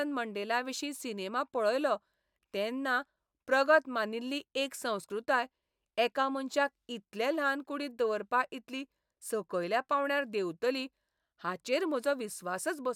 मंडेलाविशीं cinema पळयलो तेन्ना प्रगत मानिल्ली एक संस्कृताय एका मनशाक इतले ल्हान कूडींत दवरपा इतली सकयल्या पावंड्यार देंवतली हाचेर म्हजो विस्वासच